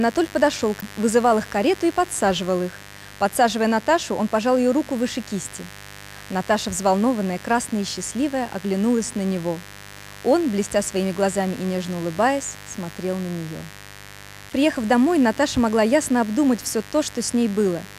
Анатоль подошел к ним, вызывал их карету и подсаживал их. Подсаживая Наташу, он пожал ее руку выше кисти. Наташа, взволнованная, красная и счастливая, оглянулась на него – он, блестя своими глазами и нежно улыбаясь, смотрел на нее. приехав домой, Наташа могла ясно обдумать все то, что с ней было.